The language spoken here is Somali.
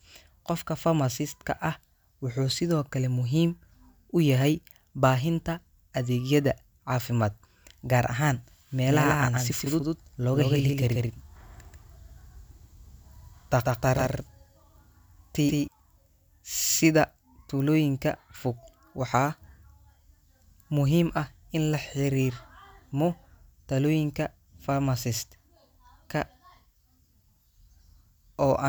Qofka pharmacist-ka ah wuxuu sidoo kale muhiim u yahay baahinta adeegyada caafimaad, gaar ahaan meelaha aan si fudud looga helin Karin dhakhtarti sida tuulooyinka fog. Waxaa muhiim ah in la xiriirmo talooyinka pharmacist-ka oo